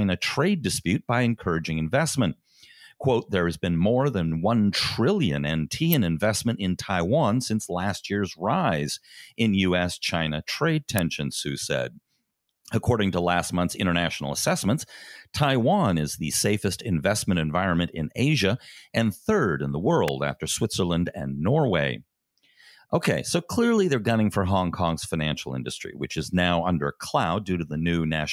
trade dispute by encouraging investment. Quote, there has been more than 1 trillion NT in investment in Taiwan since last year's rise in U.S. China trade tensions, Su said. According to last month's international assessments, Taiwan is the safest investment environment in Asia and third in the world after Switzerland and Norway. Okay, so clearly they're gunning for Hong Kong's financial industry, which is now under a cloud due to the new national